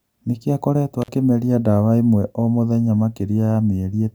Nikki akoretwo akimeria dawa imwe oo muthenya makiria ya mieri